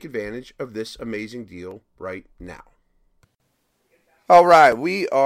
advantage of this amazing deal right now. All right, we